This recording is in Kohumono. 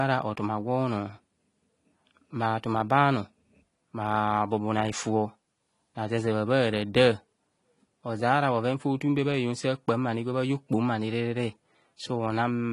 bha bobona hifu razeze bha bhoharada ozarabhoven fa bhotum be bha heyon sa kpam gwa bha ya okpoho sonan